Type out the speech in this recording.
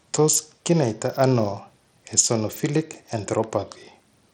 Tos kinaita ano eosinophilic enteropathy?